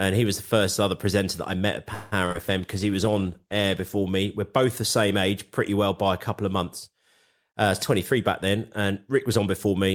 And he was the first other presenter that I met at Power FM because he was on air before me. We're both the same age, pretty well by a couple of months uh, 23 back then, and Rick was on before me,